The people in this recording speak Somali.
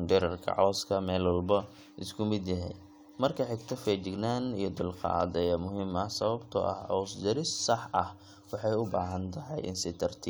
dhererka cawska meel walba isku mid yahay. Marka xigta, feejignaan iyo dulqaad ayaa muhiim ah, sababtoo ah caws jaris sax ah waxay u baahan tahay in si tartiib